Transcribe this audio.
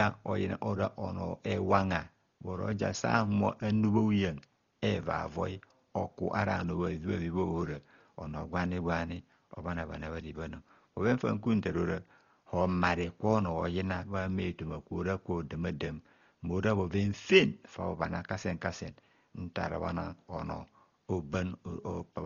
yina ewagha, gworoja sahumor anu bha huyan eva voi oku ara bhanor bhachi bheupi bha ohora onor gwani gwani gwani obhana bhana bha re bhano bhoven fa nku ntar ora homare kwo nor oyina bhame etoma gwora kwa ho dama dam mora bhoven fen fa bhobhana kasen kasen nta ra bho nan onor opa